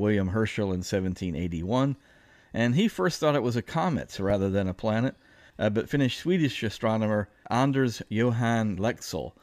William Herschel in 1781. And he first thought it was a comet rather than a planet, uh, but Finnish Swedish astronomer Anders Johan Lexell